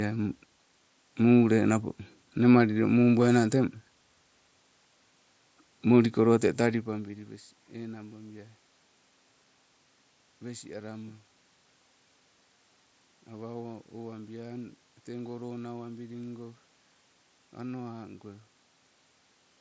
mule napo nemalilio mubuainang teng, molikolo te talipabili wes enang babiai, wes alamma awa owabiaii ang teego lonaa owabilingo, ano ango